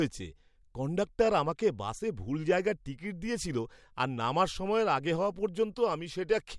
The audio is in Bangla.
হয়েছে! কন্ডাক্টর আমাকে বাসে ভুল জায়গার টিকিট দিয়েছিল আর নামার সময়ের আগে হওয়া পর্যন্ত আমি সেটা